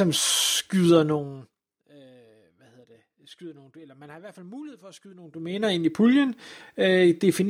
skyder nogle, øh, hvad hedder det, skyder nogle, eller man har i hvert fald mulighed for at skyde nogle domæner ind i puljen, øh, definere,